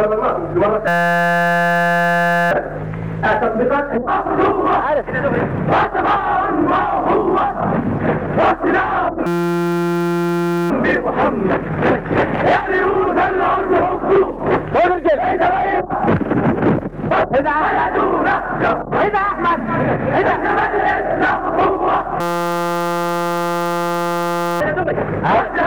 المرة الماضية المرة الثالثة التطبيقات الله الله الله وسلام بمحمد ايه يا احمد ايه ده